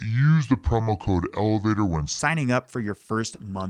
use the promo code ELEVATOR when signing up for your first month free.